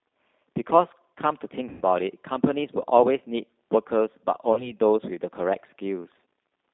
because come to think about it companies will always need workers but only those with the correct skills